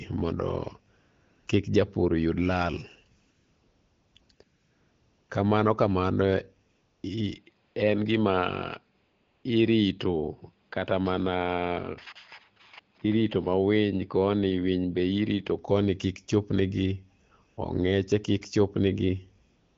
mondo kik japur yud lal. Kamano kamano en gima irito kata mana , irito ma winy koni winy be irito koni kik chop negi, ong'eche kik chop negi.